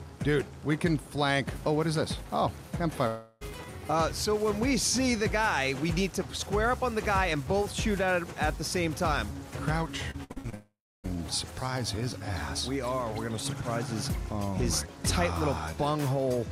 Dude, we can flank. Oh, what is this? Oh, hemp fibers. Uh, so when we see the guy, we need to square up on the guy and both shoot at him at the same time. Crouch. We're gonna surprise his ass. We are. We're gonna surprise his oh his tight little bung hole.